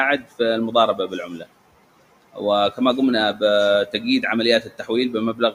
في المضاربة بالعملة وكما قمنا بتقييد عمليات التحويل بمبلغ